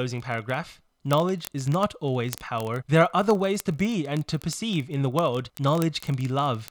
closing paragraph, Knowledge is not always power. There are other ways to be and to perceive in the world. Knowledge can be love.